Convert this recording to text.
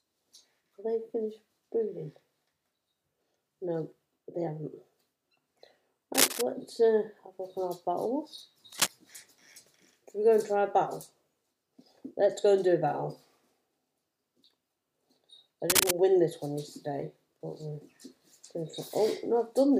Have they finished brewing? No, they haven't. Right, so let's uh, have a look at our battles. Should we go and try a battle? Let's go and do a battle. I didn't win this one yesterday. But, uh, oh, no, I've done